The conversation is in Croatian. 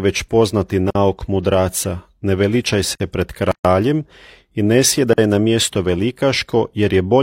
već poznati nauk mudraca, ne veličaj se pred kraljem i ne sjedaj na mjesto velikaško, jer je bolje